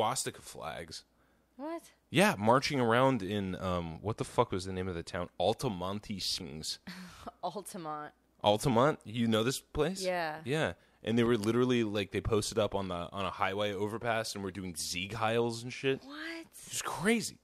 swastika flags. What? Yeah, marching around in um what the fuck was the name of the town? Altamonte Springs. Altamont. Altamont? You know this place? Yeah. Yeah and they were literally like they posted up on the on a highway overpass and were doing Sieg Heils and shit. What? It was crazy.